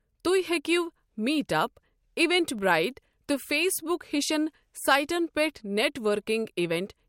تُہۍ ہیكِیو meetup, Eventbrite تہٕ فیس بک ہٕشن سایٹن پیٹھ نیٹ وركِنگ اِوینٹ